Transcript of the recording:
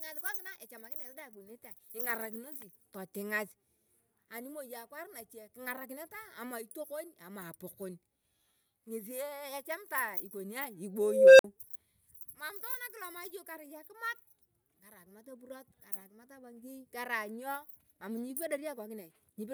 kongina echamakina esi deng ikokinette ai ngarakinoji. Totingas ani moi akwoor nachie kingarakinetea ama itiokhon ama apokhon. Ngesi echomitae ikona aee Mam tokona kilomoa iyong karai akimat! Karai akimat epurot, karai akimat ebangi karat akimat ebangi karai nyo. Mam nyipendon akikokin aii.